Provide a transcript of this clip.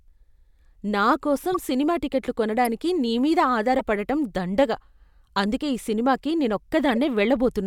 నా కోసం సినిమా టిక్కెట్లు కొనడానికి నీ మీద ఆధారపడటం దండగ, అందుకే ఈ సినిమాకి నేనొక్కదాన్నే వెళ్ళబోతున్నాను.